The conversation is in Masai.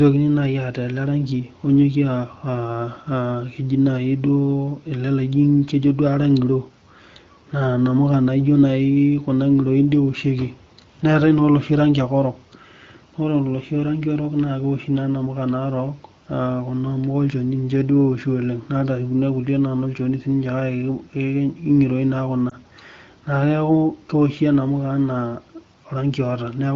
ketitokini aata orangi onyokie aa ele loji naai kejo duo arany naa inamuka ngiroin ewoshieki neetai oloshi orok owoshieki inamuka naarok naa ninche duo ewoshi oleng naa ore kuna amuka na inolchoni naa ngiroin naa kuna neaku kewoshi inamuka enaa orangi oota niaku